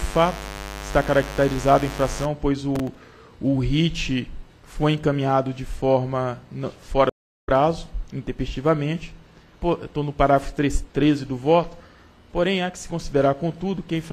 fato, está caracterizada a infração, pois o, o RIT foi encaminhado de forma fora prazo, intempestivamente, estou no parágrafo 13 do voto, porém há que se considerar, contudo, que a